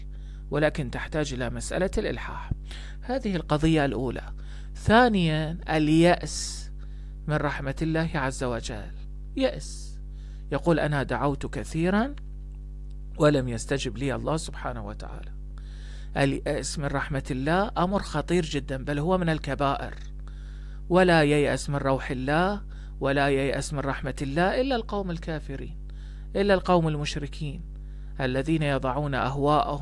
ولكن تحتاج إلى مسألة الإلحاح هذه القضية الأولى ثانيا اليأس من رحمة الله عز وجل يأس يقول أنا دعوت كثيرا ولم يستجب لي الله سبحانه وتعالى اليأس من رحمة الله أمر خطير جدا بل هو من الكبائر ولا ييأس من روح الله ولا ييأس من رحمة الله إلا القوم الكافرين إلا القوم المشركين الذين يضعون أهواءهم